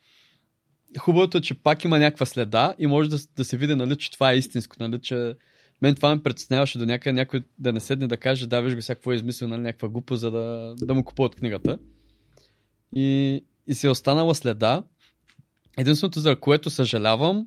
хубавото е, че пак има някаква следа и може да, да се види, нали, че това е истинско, нали, че мен това ме предсняваше до някъде някой да не седне да каже, да, виж го, всяко какво е измислил, нали, някаква глупост за да, да му купуват книгата. И, и се е останала следа. Единственото, за което съжалявам,